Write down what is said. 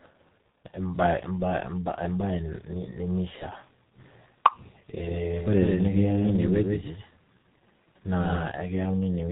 embaye emba emba embaye ni nimishaa. Ee ore tenikiyauni ene wueji naa ekiyauni ine